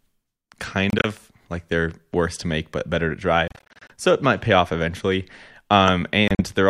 kind of like they're worse to make but better to drive so it might pay off eventually um, and they're